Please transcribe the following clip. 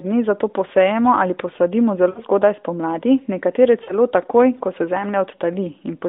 dne zato posejemo ali posadimo zelo zgodaj spomladi, nekatere celo takoj, ko se zemlja odtali, in